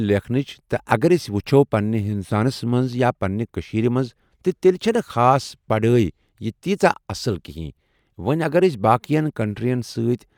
لٮ۪کھنٕچ تہٕ اَگر أسۍ وُچھو پَنٕنہِ ہِندوستانس منٛز یا پَننہِ کٔشیٖر منٛز تہٕ تیٚلہِ چھےٚ نہٕ خاص پَڑٲے یہِ تیٖژہ اَصٕل کِہینۍ وۄنۍ اَگر أسۍ باقٮ۪ن کَنٹرین سۭتۍ